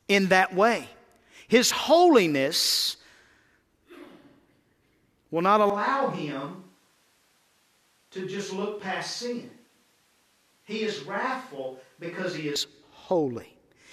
in that way. His holiness will not allow him to just look past sin. He is wrathful because he is holy.